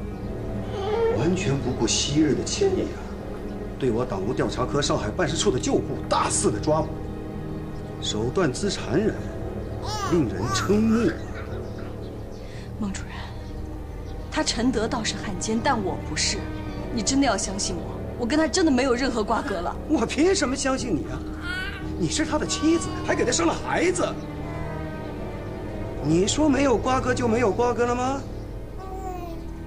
完全不顾昔日的情谊啊，对我党务调查科上海办事处的旧部大肆的抓捕，手段之残忍，令人瞠目。孟主任，他陈德倒是汉奸，但我不是。你真的要相信我？我跟他真的没有任何瓜葛了。我凭什么相信你啊？你是他的妻子，还给他生了孩子。你说没有瓜葛就没有瓜葛了吗？